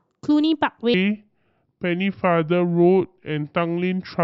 Cluny Park Way Pennefather Road and Tanglin Trust